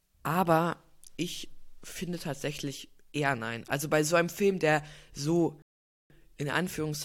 aber ich finde tatsächlich eher nein. Also bei so einem Film, der so in Anführungszeichen